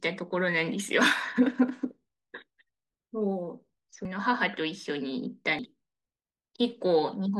たところなんですよ。そう、その、母と一緒に行ったど、結構日